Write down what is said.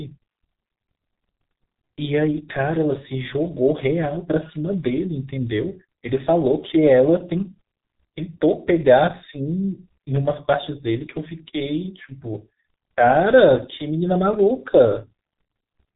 E aí, cara, ela se jogou real pra cima dele, entendeu? Ele falou que ela ten- tentou pegar, assim, em umas partes dele que eu fiquei, tipo, cara, que menina maluca.